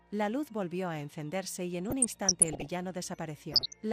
La luz volvió a encenderse y en un instante el villano desapareció. La